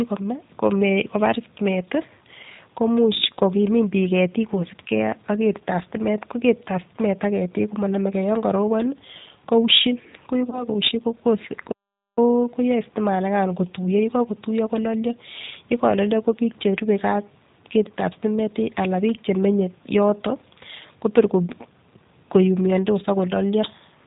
bik komee kobar stimet tii ko much kokimin bik ketik kosibgee ak ketitab stimet, ko ketitab stimet ak ketik komonomegee yon koropon nii ko ushin ko yekokoushi kobose koyoe stima nikan kotuyo yekokotuyo kololio, yekololio ko bik cherubegee ak ketitab stimet anan bik chemenye yoton Kotor koyumiondos ak kololio.